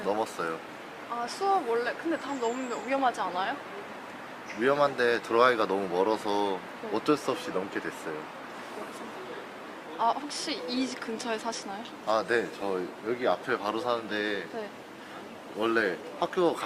넘었어요. 아 수업 원래 근데 담넘으 위험하지 않아요? 위험한데 들어가기가 너무 멀어서 네. 어쩔 수 없이 넘게 됐어요. 아 혹시 이 집 근처에 사시나요? 아 네, 저 여기 앞에 바로 사는데 네. 원래 학교